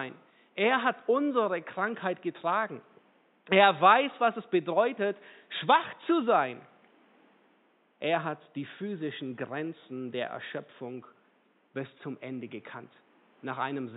Er hat unsere Krankheit getragen. Er weiß, was es bedeutet, schwach zu sein. Er hat die physischen Grenzen der Erschöpfung bis zum Ende gekannt. Nach einem